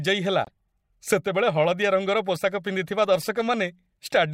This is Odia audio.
ବିଜୟୀ ହେଲା, ସେତେବେଳେ ହଳଦିଆ ରଙ୍ଗର ପୋଷାକ ପିନ୍ଧିଥିବା ଦର୍ଶକମାନେ